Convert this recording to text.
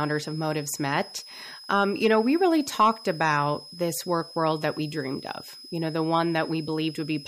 founders of Motives Met, um, you know, we really talked about this work world that we dreamed of, you know, the one that we believed would be